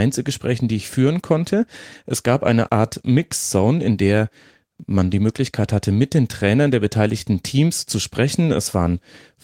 Einzelgesprächen, die ich führen konnte. Es gab eine Art Mix-Zone, in der man die Möglichkeit hatte, mit den Trainern der beteiligten Teams zu sprechen. Es waren